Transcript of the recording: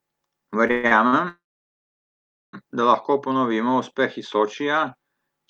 Verjamem, da lahko ponovimo uspeh iz Sočija,